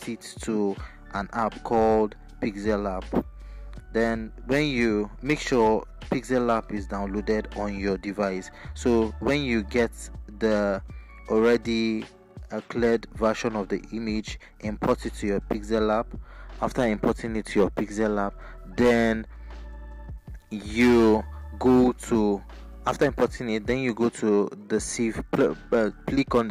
it to an app called pixel lab then when you make sure pixel lab is downloaded on your device so when you get the already a uh, cleared version of the image import it to your pixel lab after importing it to your pixel lab then you go to after importing it then you go to the save uh, click on